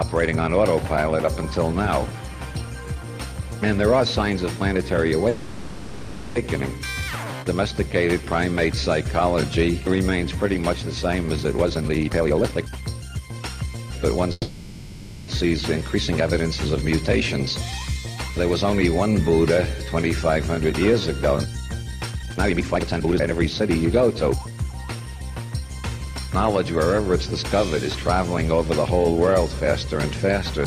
operating on autopilot up until now. And there are signs of planetary awakening. Domesticated primate psychology remains pretty much the same as it was in the Paleolithic but one sees increasing evidences of mutations. There was only one Buddha 2,500 years ago. Now you meet five or ten Buddhas in every city you go to. Knowledge, wherever it's discovered, is traveling over the whole world faster and faster.